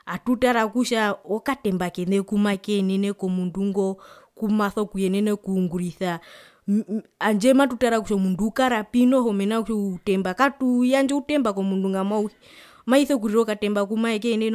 atutara kutja okatemba kene kumakenene komundu ngo kumaso kuyenena okungurisa handje matutara kutja omundu ukarapi noho katuyandja outemba komundu ngamwa auhe maiso kurira okatemba kumakenene